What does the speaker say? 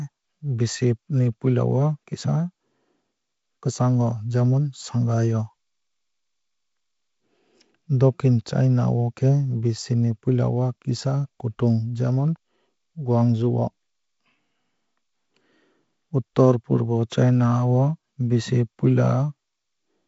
bisi ni puila o kisa kwchango jemon shanghai o. Dokhin chaina o khe bisi ni puila o kisa kutung jemon guangzhou o. Uttor purbo chaina o bisi puilo